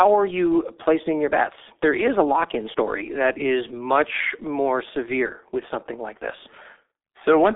are you placing your bets? There is a lock in story that is much more severe with something like this. So one